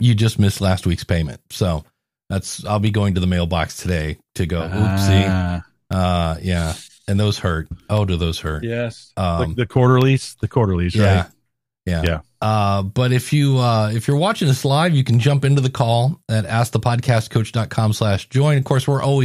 you just missed last week's payment. So that's I'll be going to the mailbox today to go. Oopsie. Uh, uh yeah. And those hurt. Oh, do those hurt? Yes. Um, like the quarterlies, the quarterlies, yeah, right? Yeah. Yeah. Uh, but if you uh, if you're watching this live, you can jump into the call at askthepodcastcoach.com slash join. Of course, we're always